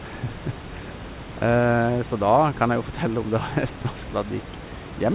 Så da kan jeg jo fortelle om da Espen Askeladd gikk hjem